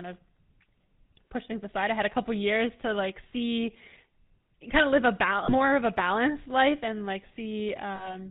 of push things aside. I had a couple years to like see, kind of live a more of a balanced life and like see. um